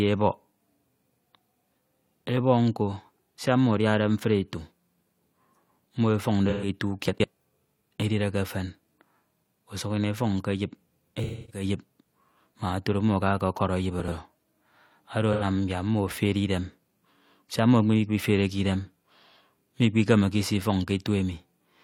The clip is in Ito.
ebọk ebọk nko siak mmo adiade mfri ete, mmo efuñ, etu kied edine ke efen, usuk ini efuñ ke eyip eyip mak otudo mmo akake kọd eyip oro, siak oro anam yak mmo efere idem siak mmo mikpifere ke idem, mmo ikpisikemeke isifuñ ke etu emi